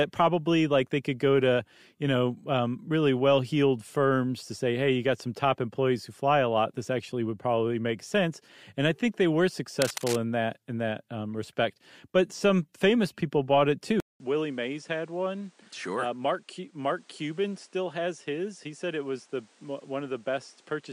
that probably like they could go to you know um, really well-heeled firms to say hey you got some top employees who fly a lot this actually would probably make sense and i think they were successful in that in that um, respect but some famous people bought it too willie mays had one sure uh, mark mark cuban still has his he said it was the one of the best purchases